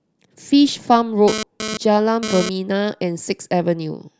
Fish Farm Road Jalan and Sixth Avenue